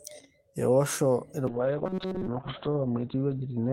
eosho irpaek olchani lolrkurto amu etii wuejitin